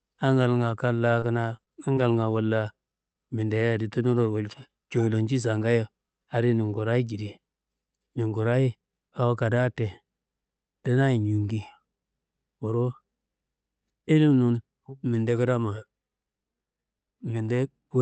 angalnga angalnga wolla minde adi tunuroye walci jolonji adi nin kurayi jidi. Nin kurayi awo kadaa te dunaye njungi, kuru ilimnun minde kedamma, minde